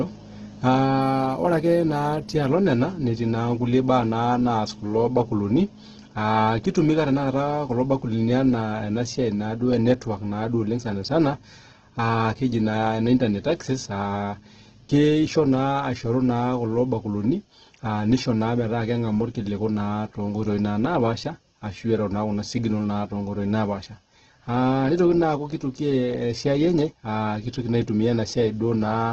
Ore naake tialo nena netii naake nkulie baa naas kulo bakulini, kitumiya tenakata kulo bakulini tena siai naa enetwork sanasan ,keji naa ene internet ecces, kisho naa aishorua kulo bakulini, nisho naa metaa kengamu irkiliku toonkoitoi naapaasha, ashu eiro naa kuna signals toonkoitoi napaasha .Kitoki naa naji aitumiyia ena siai